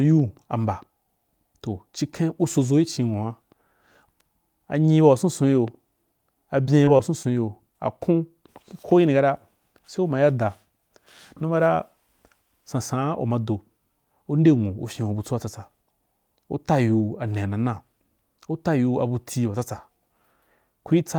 yiu mba toh a kem u so ʒo kih cin nuwa, anyi bua sunsun gi yo abyen bua sunsun gijo akun ko kini kata se u ma ya da numa ra sansanta u ma do u nde nwu u fyengu butso wa tsatsa utayim ane a na na, u tayiu abu tii wa tsatsa kui